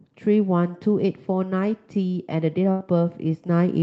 three one two eight four nine T and the date of birth is nine